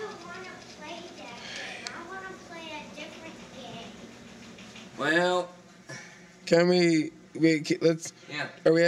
don't want to play that game. I want to play a different game. Well. Can we wait? Let's. Yeah. Are we at